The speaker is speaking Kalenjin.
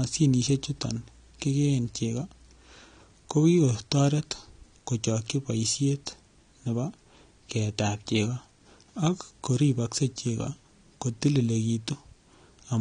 mashinisiek chuto kigeen chego ko ki kotoret kochokyi boisiet nebo keetab chego ak ko ribokse chego ko tililekitu